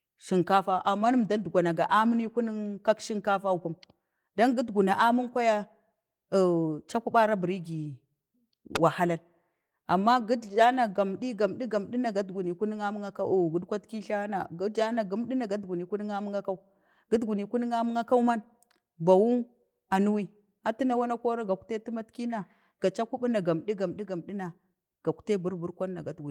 sinkafa, amma əmɗa nun gunan aminiu kak sinkafaupum, dan gidgunu amin kwaya oo cakubara a barigi wahalan, amma giggla na gamdi, gamdi na gadguni kunuk amin akau, ooh gudkatti jlau na guga na gumdina, gadguni kuning amin akawu, gudguni kuning amin akau yau man. Bawu a nuyi atu nawa ne kore gatetetu tumatki na ga caku di gamdi gamdi na gagte burbur ko ma